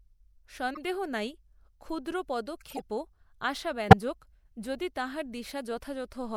সন্দেহ নাই ক্ষুদ্র পদক্ষেপও আশাব্যঞ্জক যদি তাহার দিশা যথাযথ